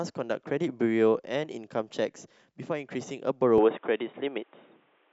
conduct credit bureau and income checks before increasing a borrower's credit's limits